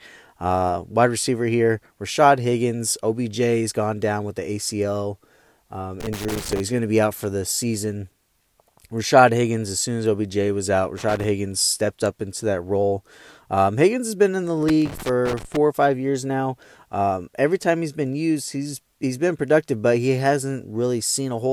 Uh, wide receiver here, Rashad Higgins. OBJ's gone down with the ACL um, injury, so he's going to be out for the season. Rashad Higgins, as soon as OBJ was out, Rashad Higgins stepped up into that role. Um, Higgins has been in the league for four or five years now. Um, every time he's been used, he's he's been productive, but he hasn't really seen a whole